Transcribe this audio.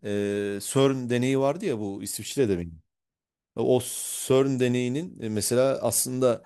e, CERN deneyi vardı ya bu İsviçre'de mi? O CERN deneyinin e, mesela aslında